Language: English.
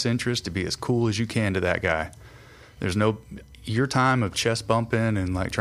interest to be as cool as you can to that guy. There's no your time of chest bumping and like